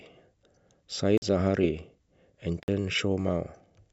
Said Zahari and Chen Show Mao